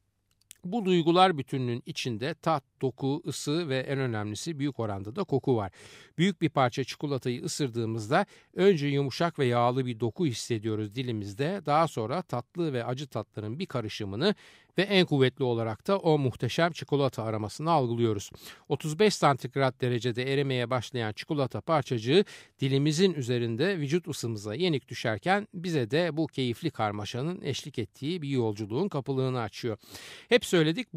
Bu duygular bütününün içinde tat, doku, ısı ve en önemlisi büyük oranda da koku var. Büyük bir parça çikolatayı ısırdığımızda önce yumuşak ve yağlı bir doku hissediyoruz dilimizde. Daha sonra tatlı ve acı tatların bir karışımını ve en kuvvetli olarak da o muhteşem çikolata aromasını algılıyoruz. 35 santigrat derecede erimeye başlayan çikolata parçacığı dilimizin üzerinde vücut ısımıza yenik düşerken bize de bu keyifli karmaşanın eşlik ettiği bir yolculuğun kapılığını açıyor. Hep söyledik